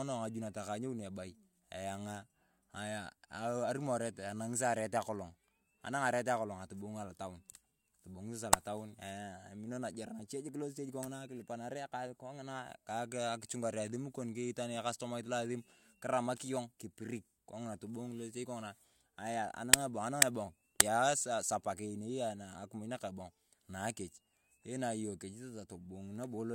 mono ng’aju nata anyouno ebay. Eyaya ng’aya arumorete enang’i ariet akolong, anaak ariet akolong atobong sasaa lotaun eeh amino sasaa najere nache lostej kong’ina akilipanar ekas kong’ina akichungare asim kon keyei tani ekastomait lo asim kiramakini yong kipirik kong’ina tobong’i lostej kongina. Ng’aya anaak ebong baas eyaa sasaa sapaa keyei neyei akimuj nakabong naa kech. Iina yong kech sasaa tobong nabo